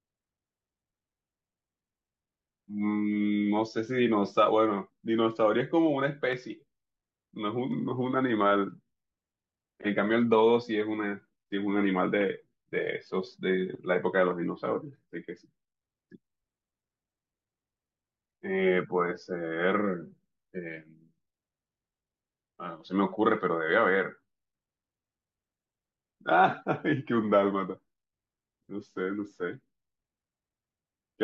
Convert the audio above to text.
Mm, no sé si dinosaurio. Bueno, dinosaurio es como una especie, no es un, no es un animal. En cambio, el dodo sí es una, sí es un animal de, de esos, de la época de los dinosaurios. Así que sí. Eh, puede ser. eh, ah, no se me ocurre, pero debe haber. ¡Ay, que un dálmata! No sé, no sé.